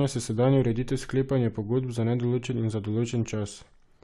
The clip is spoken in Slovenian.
se sedanja ureditev sklepanja pogodb za nedoločen in za določen čas.